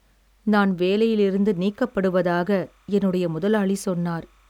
நான் வேலையிலிருந்து நீக்கப்படுவதாக என்னுடைய முதலாளி சொன்னார்,